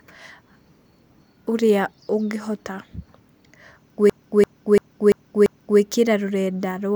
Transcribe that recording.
ũrĩa ũngĩhota gũĩkĩra rũrenda